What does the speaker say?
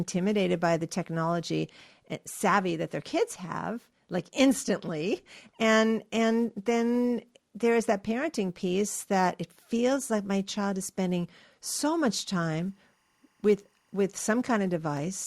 intimidated by the technology eh, savvy that their kids have, like instantly, and and then there is that parenting piece that it feels like my child is spending so much time with with some kind of device